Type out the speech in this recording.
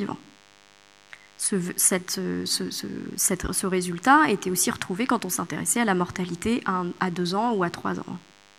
vivants. Ce, ce, résultat était aussi retrouvé quand on s'intéressait à la mortalité à, à, deux ans ou à trois ans.